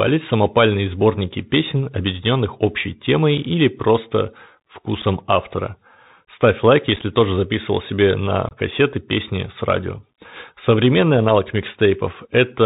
назывались самопальные сборники песен, объединенных общей темой или просто вкусом автора. Ставь лайк, если тоже записывал себе на кассеты песни с радио. Современный аналог микстейпов – это,